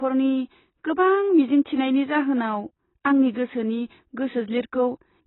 नखरनि गोबां मिजिं थिनायनि जाहोनाव आंनि गोसोनि गोसोज्लिरखौ